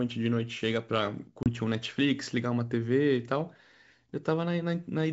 de noite chega pra curtir um Netflix, ligar uma TV e tal, eu tava na, na, na